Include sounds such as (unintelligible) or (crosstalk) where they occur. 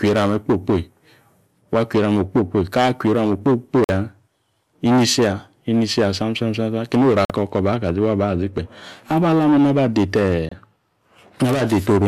akwieru ame̱ okpoyi okpoyi. Wa kwieru ame okpoyo kpoyi ka kwieru ame okpoyi kpoyi ya inisi ya inisi ya sam sam sam sam. Kini oru ako ko baka zi waba zi kpe. Abalame̱ na ba adeta (unintelligible)